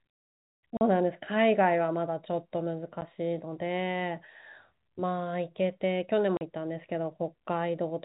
そうなんです。海外はまだちょっと難しいので、まあ、行けて、去年も行ったんですけど、北海道